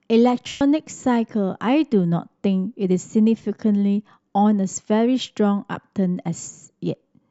electronics cycle I do not think it is significantly on this very strong upturn as yet